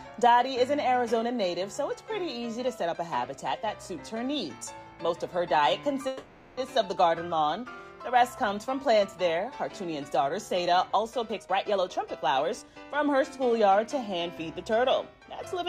Dotty is an Arizona native, so it's pretty easy to set up a habitat that suits her needs. Most of her diet consists of the garden lawn. The rest comes from plants there. Hartounian's daughter, Seda, also picks bright yellow trumpet flowers from her schoolyard to hand feed the turtle. That's living